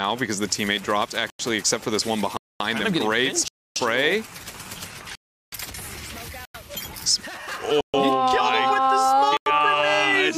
now because the teammate dropped, actually, except for this one behind them. Great spray. Oh, you killed him with the smoke grenade! Oh